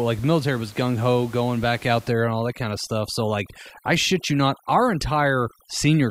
like military was gung-ho going back out there and all that kind of stuff so like i shit you not our entire senior